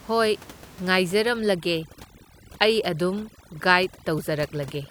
ꯍꯣꯏ ꯉꯥꯏꯖꯔꯝꯂꯒꯦ, ꯑꯩ ꯑꯗꯨꯝ ꯒꯥꯏꯗ ꯇꯧꯖꯔꯛꯂꯒꯦ꯫